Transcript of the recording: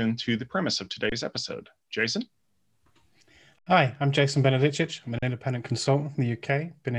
into the premise of today's episode. Jason? Hi, I'm Jason Benedicic. I'm an independent consultant in the UK. Been